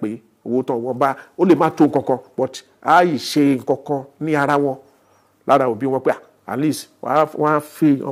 pé owó tó wọn bá ó lè má tó kankan but a yìí ṣe kankan ní ara wọn lára òbí wọn pé ah, at least wọn á fi wọn